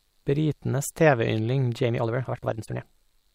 Britenes tv-yndling Jamie Oliver har vært på verdensturné.